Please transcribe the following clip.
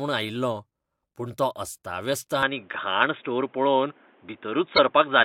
म्हूण आयिल्लों. पूण तो अस्ताव्यस्त आनी घाण स्टोर पळोवन भीतरूच सरपाक